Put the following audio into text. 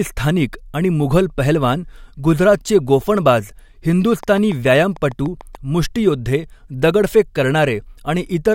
स्थानिक आणि मुघल पहेलवान, गुजरातचे गोफणबाज, हिंदुस्थानी व्यायामपटू, मुष्टियोद्धे, दगडफेक करणारे आणि इतर